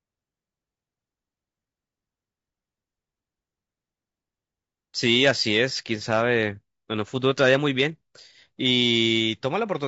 Sí, así es, quién sabe. Bueno, el futuro te vaya muy bien y toma la